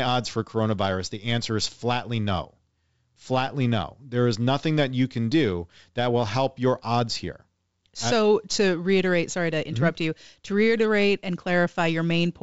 odds for coronavirus? The answer is flatly no. Flatly no. There is nothing that you can do that will help your odds here. So to reiterate, sorry to interrupt mm-hmm. you, to reiterate and clarify your main